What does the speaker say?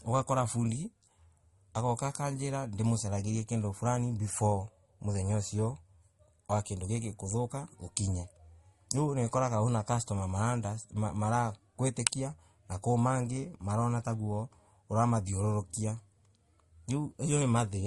ogokora fundi akanjira ndimucaragarie kando flani before mutenya usiowa kando gaka kuthoka ukinye, riuokaga customamaranda maguit na kumangay marona taguo oramathiororokia,